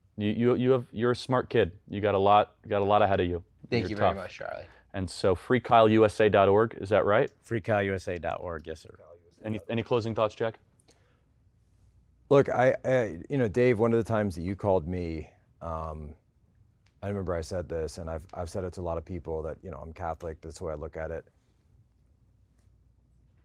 you, you you have you're a smart kid. You got a lot got a lot ahead of you. Thank you're you tough. very much, Charlie. And so freekyleusa.org, is that right? freekyleusa.org, yes, sir. Any, any closing thoughts, Jack? Look, I, I, you know, Dave, one of the times that you called me, um, I remember I said this, and I've, I've said it to a lot of people that, you know, I'm Catholic, that's the way I look at it.